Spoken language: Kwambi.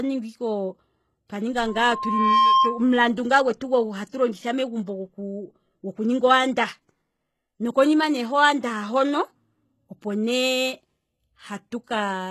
ike, twaninga ngaa omulandu gwetu ogo hatu longitha megumbo goku goku ninga owaandaha, noko nima ne ho waandaha hono oko nee hatu